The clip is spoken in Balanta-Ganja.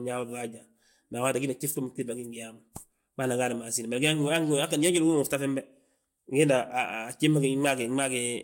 biyaa bo, biga agyaa. Mee awaati we wina gjif gsoli gommu gti ngi yaa mo; Bâana gaadi masin, njaloo njal wi gí mo ngi fta fembe, a gjif ma gi, gmaa gi,